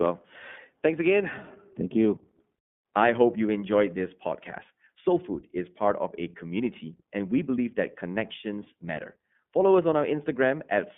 well. Thanks again. Thank you. I hope you enjoyed this podcast. Soul Food is part of a community, and we believe that connections matter. Follow us on our Instagram at